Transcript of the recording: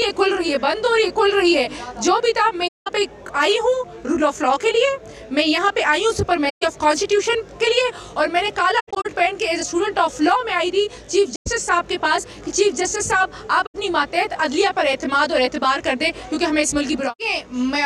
है खुल रही है बंद हो रही है खुल रही है जो भी था मैं पे आई हूँ रूल ऑफ लॉ के लिए मैं यहाँ पे आई हूँ सुपरमेसी ऑफ कॉन्स्टिट्यूशन के लिए और मैंने काला कोट पहन के as a student of law में आई थी चीफ जस्टिस साहब के पास कि चीफ जस्टिस साहब आप अपनी मातहत अदलिया पर अहतमाद और एतबार कर दें क्योंकि हमें इस मुल्क की बुरा